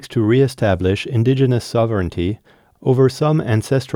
to reestablish indigenous sovereignty over some ancestral